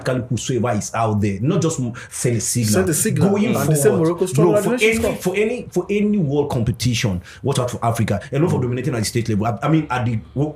practically whosoever is out there. Not just sent a signal. Sent a signal. Going forward, the same Morocco strong no, for, for any for any world competition, watch out for Africa. A lot of dominating at the state level. I, I mean, at the what,